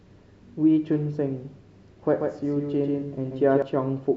Wee Choon Seng Kwek Siew Jin and Chia Cheong Fook